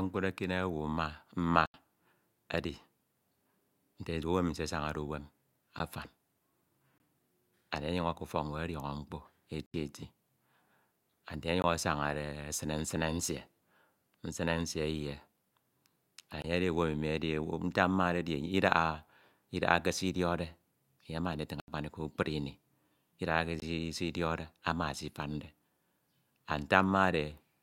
nkudde k'idem owu mma mma edi nte edu uwem nsie asañade odu uwem afan and e ọnyuñ aka ufọk ñwed ọdiọñọ mkpo eti and nte enye onyuñ asañade esine nsine nsie, nsine nsie eyie, and enye edi owu emi edide, ntak mmade edi enye idaha ke s'idiọkde enye ama nditirñ akpaniko kpukpri mi idaha ke sitiokkde, ama sifande ntak mmade e